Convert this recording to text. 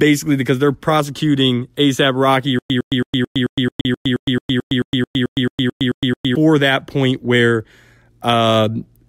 basically because they're prosecuting ASAP Rocky before that point where, uh,